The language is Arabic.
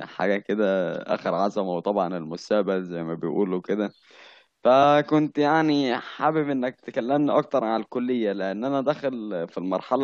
حاجة كده اخر عظمة وطبعا المستقبل زي ما بيقولوا كده فكنت يعني حابب انك تكلمني اكتر عن الكلية لان انا داخل في المرحلة